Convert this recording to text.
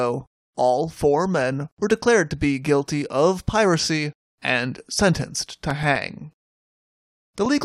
though, all four men were declared to be guilty of piracy and sentenced to hang. The legal